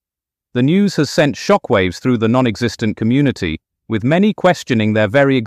The news has sent shockwaves through the non existent community, with many questioning their very